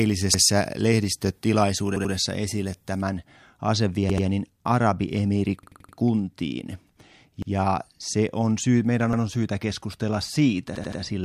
eilisessä lehdistötilaisuudessa esille tämän aseviennin arabiemiirikuntiin ja se on syy, meidän on syytä keskustella siitä, sillä